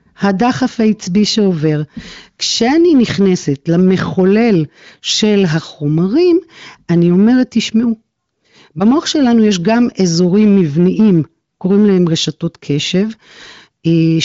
הדחף העצבי שעובר. כשאני נכנסת למחולל של החומרים, אני אומרת, תשמעו, במוח שלנו יש גם אזורים מבניים, קוראים להם רשתות קשב, אה,